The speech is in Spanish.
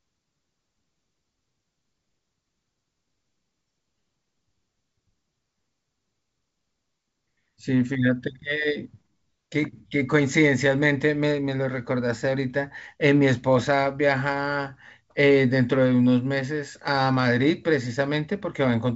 Sí, fíjate que Que, que coincidencialmente me, me lo recordaste ahorita, eh, mi esposa viaja eh, dentro de unos meses a Madrid precisamente porque va a